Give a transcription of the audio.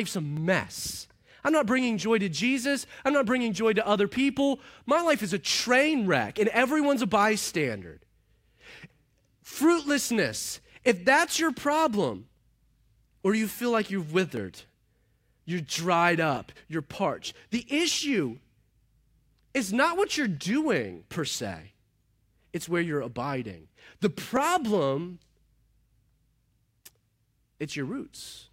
a mess. I'm not bringing joy to Jesus. I'm not bringing joy to other people. My life is a train wreck and everyone's a bystander. Fruitlessness, if that's your problem, or you feel like you've withered, you're dried up, you're parched, the issue it's not what you're doing per se, it's where you're abiding. The problem, it's your roots.